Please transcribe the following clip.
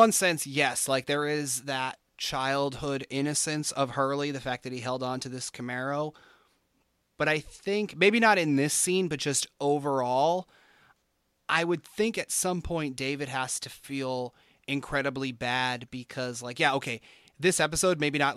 sense yes like there is that childhood innocence of hurley the fact that he held on to this camaro but i think maybe not in this scene but just overall i would think at some point david has to feel incredibly bad because like yeah okay this episode maybe not